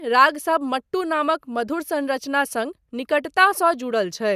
रागसब मट्टू नामक मधुर संरचना सङ्ग निकटतासँ जुड़ल छै।